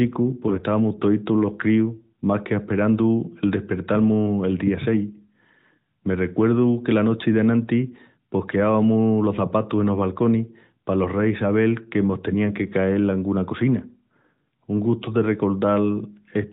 chicu, pos estavamus toítus los críus más qu'asperandu el dispertal-mus el día seis. Me recuerdu que la nochi d'enantis pos queavamus los çapatus enos balconis palos reis sabel que mos tenían que cael anguna cosina. Un gustu de recordal estas